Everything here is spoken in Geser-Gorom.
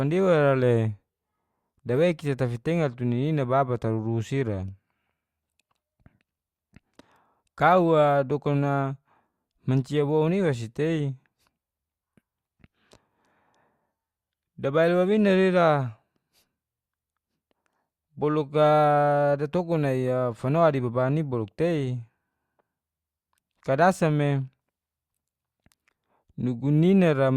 fandiwa ra le dawei kita tafitengal tu ni nina baba tarurus ira. kau a dokun na mancia woun iwa si tei dabail wawina ra ira boluk a da tokun nai a fano dibaban i boluk tei ka dasa me nugu nina ra